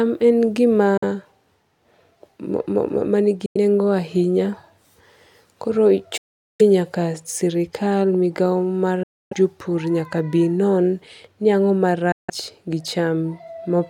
en gima ma ma nigi nengo ahinya koro nyaka sirikal migao mar jopur nyaka bi non ni ang'oma rach gi cham